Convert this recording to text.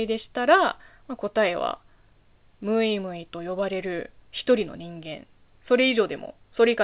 でしたら、まあ、答えはムイムイと呼ばれる一人の人間それ以上でもそれ以下